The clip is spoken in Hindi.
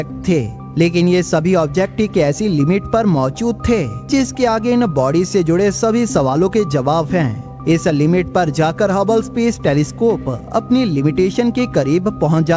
थे लेकिन ये सभी ऑब्जेक्ट एक ऐसी लिमिट पर मौजूद थे जिसके आगे इन बॉडी से जुड़े सभी सवालों के जवाब हैं इस लिमिट पर जाकर हबल स्पेस टेलीस्कोप अपनी लिमिटेशन के करीब पहुंच